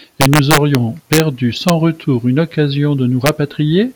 Et nous aurions perdu sans retour une occasion de nous rapatrier